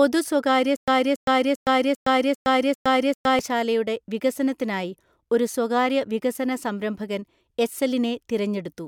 പൊതു സ്വകാര്യ മൃഗശാലയുടെ വികസനത്തിനായി ഒരു സ്വകാര്യ വികസനസംരംഭകന്‍ എസ്സലിനെ തിരഞ്ഞെടുത്തു.